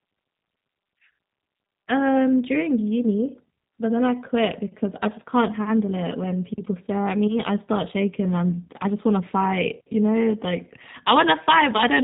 Um, during uni, but then I quit because I just can't handle it when people stare at me. I start shaking. I'm I just want to fight, you know? Like I want to fight, but I don't